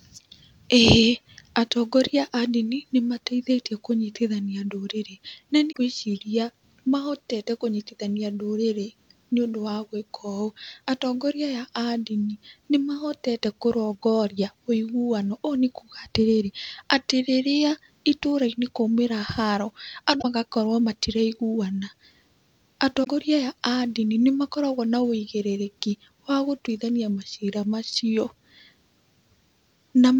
Ĩĩ atongoria a ndini, nĩ mateithĩtie kũnyitithania ndũrĩrĩ, na gwĩciria mahotete kũnyitithania ndũrĩrĩ, nĩ ũndũ wa gwĩka ũũ, atongoria aya a ndini nĩ mahotete kũrongoria wũiguwano ũũ nĩ kuga atĩrĩrĩ atĩ rĩrĩa ĩtũra-inĩ kwaumĩra haro andũ magakorwo matiraiguana, atongoria aya a ndini nĩ makoragwo na wũigĩrĩrĩki wa gũtwithania macira macio, na